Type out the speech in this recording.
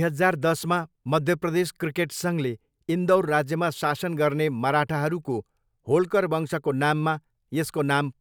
हजार दसमा, मध्यप्रदेश क्रिकेट सङ्घले इन्दौर राज्यमा शासन गर्ने मराठाहरूको होल्कर वंशको नाममा यसको नाम